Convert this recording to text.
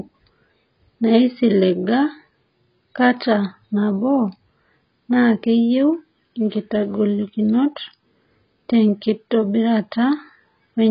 naisiliga kata nabo, naa keyau ingolikinot tenkitobirata